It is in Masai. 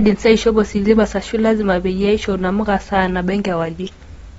kaidim saa aishopo silipas ashu lazima peyie aishop namuka saa nabo enkewarie